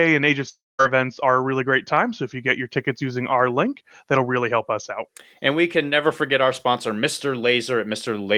and Age of events are a really great time. So if you get your tickets using our link, that'll really help us out. And we can never forget our sponsor, Mr. Laser at Mr.